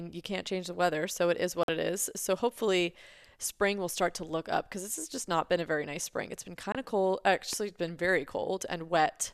you can't change the weather, so it is what it is. So hopefully, spring will start to look up because this has just not been a very nice spring. It's been kind of cold, actually, it's been very cold and wet